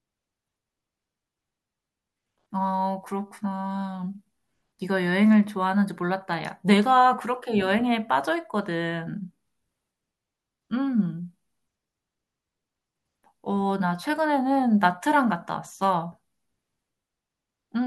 어, 그렇구나. 네가 여행을 좋아하는지 몰랐다, 야. 내가 그렇게 여행에 빠져 있거든. 음, 어, 나 최근에는 나트랑 갔다 왔어.